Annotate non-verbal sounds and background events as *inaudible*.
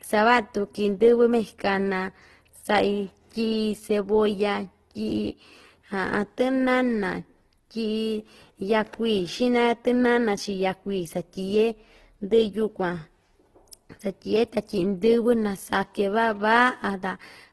savaꞌa tuki ndɨvɨ mexicana saꞌi tyiꞌi cebolla tyiꞌi *hesitation* tɨnana tyiꞌi yakuii xiꞌnaka tɨnana chiꞌin yakui satyiꞌye ndɨꞌɨ yukuan satyiꞌye ta tyiꞌi ndɨvɨ nasake vaꞌa vꞌa ta